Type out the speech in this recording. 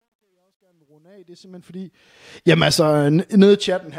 grund til, at jeg også gerne vil runde af, det er simpelthen fordi, jamen altså, nede i chatten her,